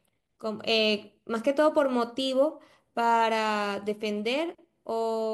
com- eh, más que todo por motivo para defender o